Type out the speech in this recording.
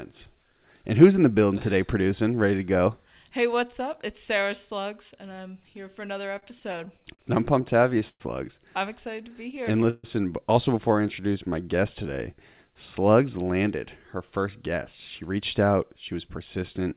friends. And who's in the building today producing, ready to go? Hey, what's up? It's Sarah Slugs, and I'm here for another episode. And I'm pumped to have you, Slugs. I'm excited to be here. And listen, also before I introduce my guest today, Slugs landed her first guest. She reached out, she was persistent,